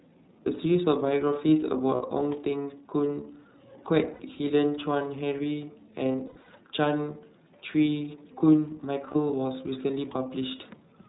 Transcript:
A series of biographies about Ong Teng Koon Kwek Hian Chuan Henry and Chan Chew Koon Michael was recently published